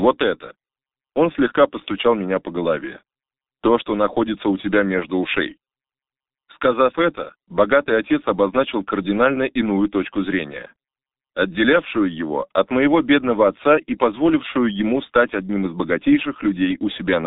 Вот это. Он слегка постучал меня по голове. То, что находится у тебя между ушей. Сказав это, богатый отец обозначил кардинально иную точку зрения, отделявшую его от моего бедного отца и позволившую ему стать одним из богатейших людей у себя на